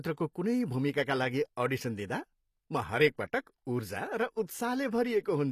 कुनै भूमिकाका लागि अडिसन दिँदा म हरेकपटक ऊर्जा र उत्साहले भरिएको